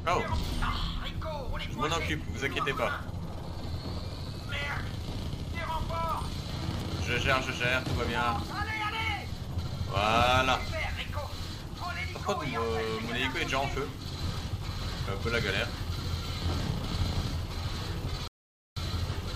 Oh Rico, on est Je m'en occupe, vous inquiétez pas. Merde renforts Je gère, je gère, tout va bien. Allez, allez Voilà. Par mon, mon hélico est déjà en feu un peu la galère.